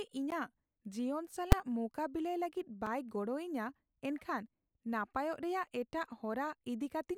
ᱤᱧᱟᱹᱜ ᱡᱤᱭᱚᱱ ᱥᱟᱞᱟᱜ ᱢᱳᱠᱟᱵᱤᱞᱟᱭ ᱞᱟᱹᱜᱤᱫ ᱵᱟᱭ ᱜᱚᱲᱚ ᱟᱹᱧᱟᱹ ᱮᱱᱠᱷᱟᱱ ᱱᱟᱯᱟᱭᱚᱜ ᱨᱮᱭᱟᱜ ᱮᱴᱟᱜ ᱦᱚᱨᱟ ᱤᱫᱤ ᱠᱟᱹᱛᱤᱧ